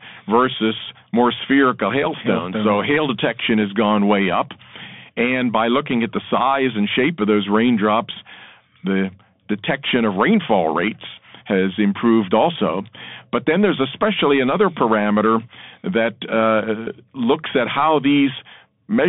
versus more spherical hailstones. hailstones. So hail detection has gone way up. And by looking at the size and shape of those raindrops, the detection of rainfall rates has improved also. But then there's especially another parameter that uh, looks at how these